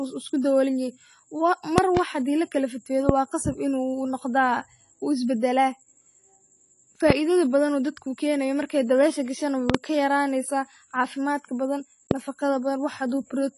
uu isku daboolan yehe, Mar wax hadii lakala fed fedo waa qasab inu noqdaa uu is badalaa. Faidada badan u dadka ukeenayo markay dabeesha gasho na wayka yaraaneysa caafimad badan, nafaqada badan wax hadu protein